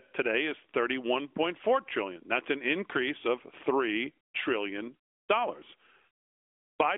today is 31.4 trillion. That's an increase of 3 trillion dollars. Biden